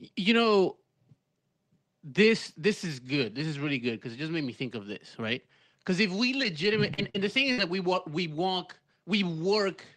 You know, this this is good. This is really good because it just made me think of this, right? Because if we legitimate, and, and the thing is that we walk, we walk, we work